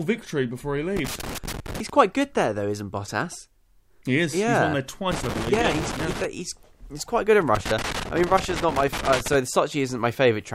victory before he leaves. He's quite good there, though, isn't Bottas? He is. Yeah. He's won there twice, I believe. Yeah, yeah. he's yeah. He, he's he's quite good in Russia. I mean, Russia's not my uh, so Sochi isn't my favorite